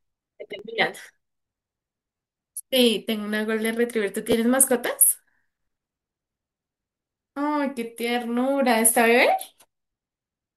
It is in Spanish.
estoy terminando. Sí, tengo una Golden Retriever. ¿Tú tienes mascotas? Ay, qué ternura, ¿está bebé?